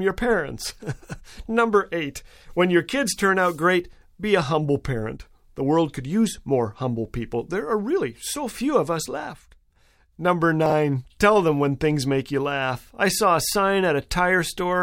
your parents. Number eight, when your kids turn out great, be a humble parent. The world could use more humble people. There are really so few of us left. Number nine, tell them when things make you laugh. I saw a sign at a tire store.